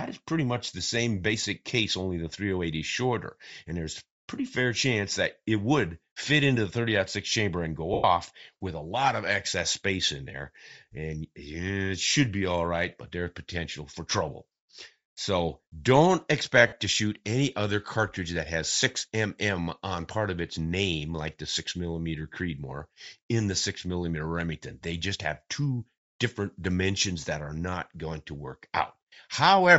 is pretty much the same basic case, only the 308 is shorter. And there's pretty fair chance that it would fit into the 30 six chamber and go off with a lot of excess space in there. And it should be all right, but there's potential for trouble. So don't expect to shoot any other cartridge that has 6mm on part of its name, like the 6mm Creedmoor, in the 6mm Remington. They just have two different dimensions that are not going to work out. However,